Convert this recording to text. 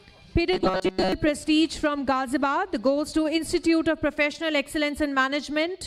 Pedagogical Prestige from Ghaziabad. The goes to Institute of Professional Excellence in Management.